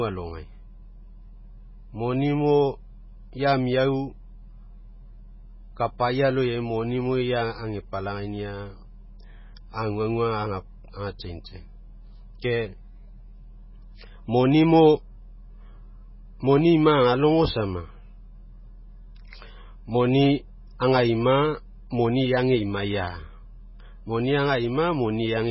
alogai. Moni mo ia meau kapai aloaia moni mo ia agepalagainia aguagu aga changei'aina. Ke moni mo moni ima agalogo samagai, moni agaima moni ia ageimaia moni agaima moni ia